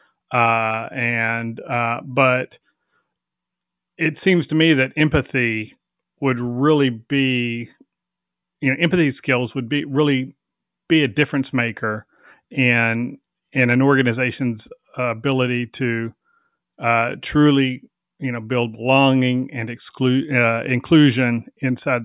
Uh, and, uh, but it seems to me that empathy would really be, you know, empathy skills would be really be a difference maker in, in an organization's ability to uh, truly you know build belonging and exclude uh, inclusion inside